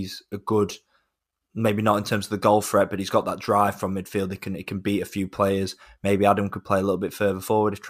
a good maybe not in terms of the goal threat, but he's got that drive from midfield. He can he can beat a few players. Maybe Adam could play a little bit further forward if